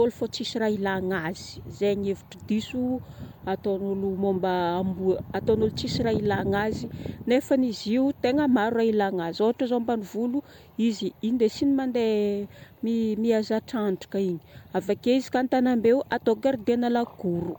fa tsisy raha ilagna azy.zegny hevitry diso ataon'olo momba amboa. Ataon'olo tsisy raha ilagana azy. Nefany izy io tegna maro raha ilagna azy.ôhatra zao ambanivolo indesigna mandeha mi mihaza trandraka igny .avakeo izy ka antagnambe atao gardien nalakoro